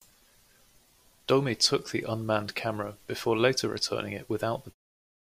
Domi took the unmanned camera before later returning it without the battery.